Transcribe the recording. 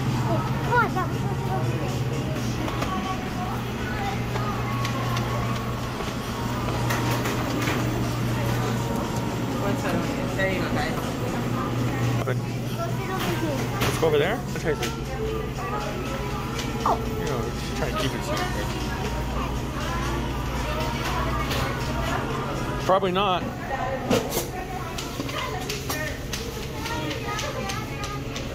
Come on, Papa. There you go, guys. Let's go over there. Let's try something. Oh. You know, try to keep it secret. Probably not.